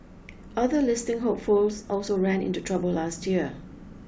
other listing hopefuls also ran into trouble last year